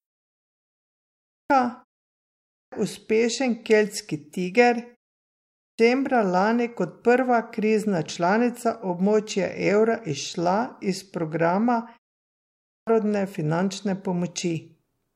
uspešen keltski tiger, decembra lani kot prva krizna članica območja evra izšla iz programa mednarodne finančne pomoči.